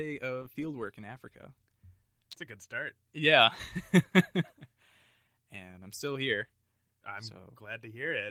day of field work in Africa. It's a good start. Yeah. and I'm still here. I'm so. glad to hear it.